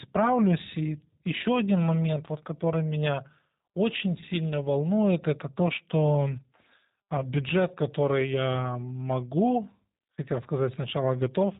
исправлюсь. И еще один момент, вот который меня очень сильно волнует, это то, что а бюджет, который я могу, хотел сказать сначала а готов,